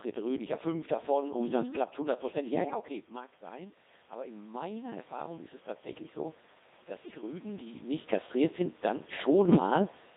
Rüden, ich habe fünf davon und mhm. das klappt hundertprozentig. Ja, ja, okay, mag sein, aber in meiner Erfahrung ist es tatsächlich so, dass sich Rüden, die nicht kastriert sind, dann schon mal,